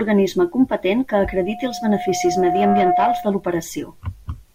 l'organisme competent que acrediti els beneficis mediambientals de l'operació.